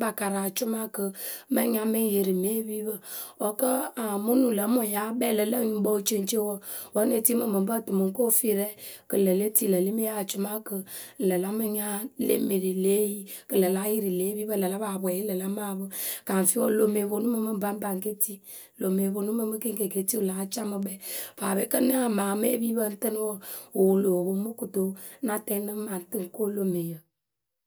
pa karɨ acʊmayǝ kɨ ŋ́ nya mǝ ŋ́ yɩrɩ mɨ epipǝ wǝ́ kǝ́ aŋ mɨ nuŋ lǝ mɨ ŋwǝ yáa kpɛɛ lǝ lǝ nyuŋkpǝ wǝceŋceŋ wǝǝ, wǝ́ ŋ́ ne tii mǝ ŋmǝ ŋ́ pǝǝ tɨ ŋ́ ko fɛɛ rɛ kɨ ŋlǝ le tii ŋlǝ le mɨ yee acʊma kɨ ŋlǝ la mɨ nya le mɨ ri le yi kɨ ŋlǝ la yɩrɩ lě epipǝ lǝ la paa pwɩyɩ la maa pǝ a ŋ fɩ wǝǝ, lomeyǝ ponu mɨ mǝ ŋpaŋpa ŋ́ ke ti. Lome ponu mǝ mɨ kɨ ŋ́ ke ke tii láa ca mǝ kpɛɛ paape kǝ́ ŋ́ nah maa mɨ epipǝ ń tɨnɨ wǝǝ, ŋ wǝ wǝ loo poŋ mǝ mɨ kɨto wǝ́ ŋ́ na tɛŋ ŋ́ nǝŋ maa ŋ́ tɨ ŋ́ ko Lomeyǝ.